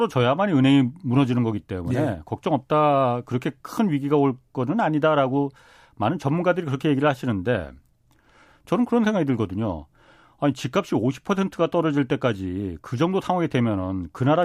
떨어져야만 이 은행이 무너지는 거기 때문에 예. 걱정 없다 그렇게 큰 위기가 올 거는 아니다라고 많은 전문가들이 그렇게 얘기를 하시는데 저는 그런 생각이 들거든요. 아니 집값이 50%가 떨어질 때까지 그 정도 상황이 되면은 그 나라